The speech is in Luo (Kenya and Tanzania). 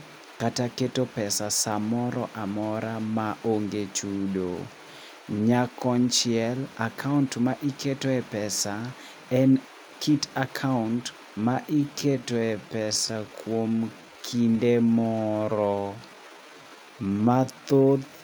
kata keto pesa samoro amora maonge chudo. Nyakonchiel akaont ma iketoe pesa en kit akaont ma iketoe pesa kuom kinde moro, mathothne